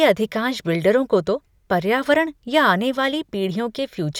अधिकांश बिल्डरों को तो पर्यावरण या आने वाली पीढ़ियों के फ़्यूचर